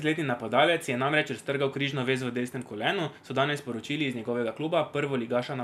napadalec si je namreč raztrgal križno vez v desnem kolenu, so danes sporočili iz njegovega kluba, prvoligaša